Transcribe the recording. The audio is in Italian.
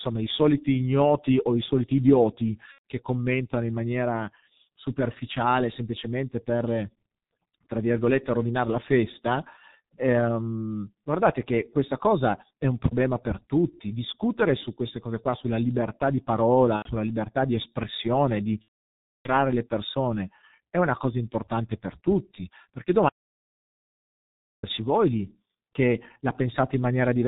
insomma i soliti ignoti o i soliti idioti che commentano in maniera superficiale semplicemente per, tra virgolette, rovinare la festa, Ehm, guardate che questa cosa è un problema per tutti. Discutere su queste cose qua, sulla libertà di parola, sulla libertà di espressione, di incontrare le persone, è una cosa importante per tutti, perché domani esserci voi lì che la pensate in maniera